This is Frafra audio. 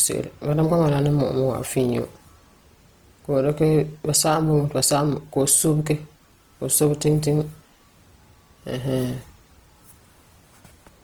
se'em la. Ba nɔbgama la ni mu'ɛ ŋwana fiin wa. Kɔ'ɔm dikɛ basɛba me boi mɛ basɛba me kɔ'ɔm sobege. Kɔ'ɔm sobege tim tim timi ɛɛn hɛɛn.